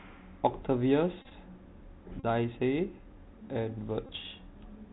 Octavius Daisye and Virge